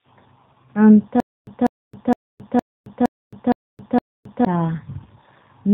Cuntada kartaa